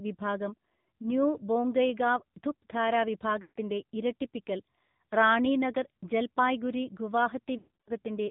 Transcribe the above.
വിഭാഗം, New Bongaigaon Dhupdhara വിഭാഗത്തിന്റെ ഇരട്ടിപ്പിക്കൽ റാണിനഗർ ജല്പായ്ഗുരി ഗുവാഹത്തി വിഭാഗത്തിന്റെ